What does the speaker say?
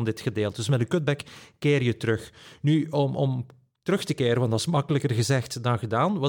dit gedeelte. Dus met een cutback keer je terug. Nu, om, om terug te keren, want dat is makkelijker gezegd dan gedaan. Wat